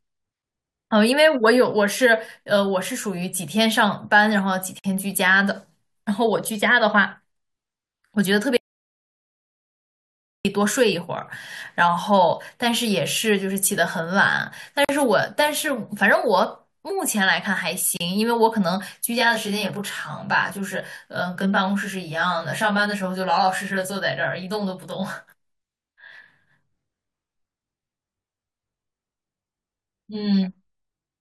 哦，因为我有，我是呃，我是属于几天上班，然后几天居家的。然后我居家的话，我觉得特别以多睡一会儿，然后但是也是就是起得很晚，但是我但是反正我目前来看还行，因为我可能居家的时间也不长吧，就是嗯跟办公室是一样的，上班的时候就老老实实的坐在这儿一动都不动。嗯，